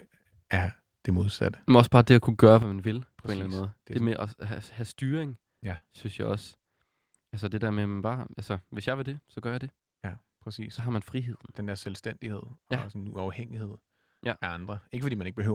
er det modsatte. Men også bare det at kunne gøre, hvad man vil, Præcis. på en eller anden måde. Det, det med at have, have styring, ja. synes jeg også. Altså det der med, at man bare, altså hvis jeg vil det, så gør jeg det. Ja, præcis. Så har man friheden. Den der selvstændighed ja. og sådan uafhængighed ja. af andre. Ikke fordi man ikke behøver andre,